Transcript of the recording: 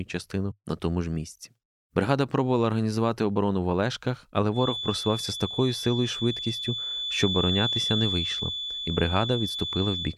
частину на тому ж місці. Бригада пробувала організувати оборону в Олешках, але ворог просувався з такою силою і швидкістю, що оборонятися не вийшло, і бригада відступила в бік